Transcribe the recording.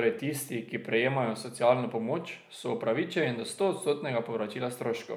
torej tisti, ki prejemajo socialno pomoč, so upravičeni do stoodstotnega povračila stroškov.